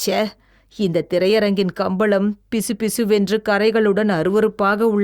சே! இந்தத் திரையரங்கின் கம்பளம் பிசுபிசுவென்று கறைகளுடன் அருவருப்பாக